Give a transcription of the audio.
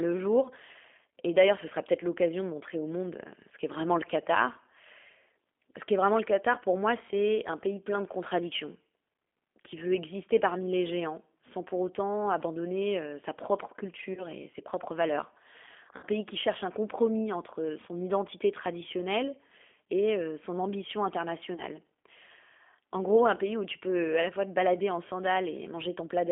le jour. Et d'ailleurs, ce sera peut-être l'occasion de montrer au monde euh, ce qu'est vraiment le Qatar. Ce qu'est vraiment le Qatar, pour moi, c'est un pays plein de contradictions, qui veut exister parmi les géants, sans pour autant abandonner euh, sa propre culture et ses propres valeurs. pays qui cherche un compromis entre son identité traditionnelle et euh, son ambition internationale. En gros, un pays où tu peux à la fois te balader en sandales et manger ton plat